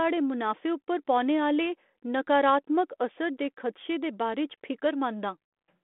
साढ़े मुनाफे उप्पर पौने आह्‌ले नकारात्मक असर दे खदशे दे बारे च फिकरमंद आं।